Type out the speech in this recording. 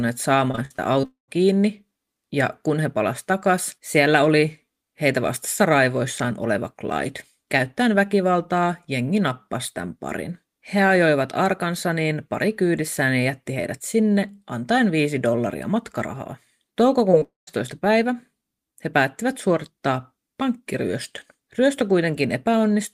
saamaan sitä autoa kiinni, ja kun he palas takas, siellä oli heitä vastassa raivoissaan oleva Clyde. Käyttäen väkivaltaa, jengi nappasi tämän parin. He ajoivat Arkansaniin pari kyydissään ja jätti heidät sinne, antaen 5 dollaria matkarahaa. Toukokuun 12. päivä he päättivät suorittaa pankkiryöstön. Ryöstö kuitenkin epäonnistui